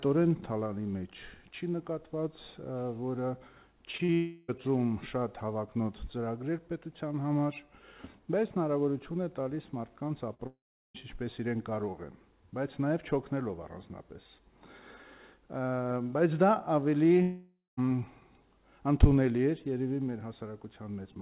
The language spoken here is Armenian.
թալանի մեջ չի նկատված, որը չի գծում շատ հավակնոտ ծրագրեր պետության համար, բայց հնարավորություն է տալիս մարդկանց ապրել ինչպես իրեն կարող են բայց նաև չօգնելով առանձնապես։ Բայց դա ավելի ընդունելի էր երևի մեր հասարակության մեծ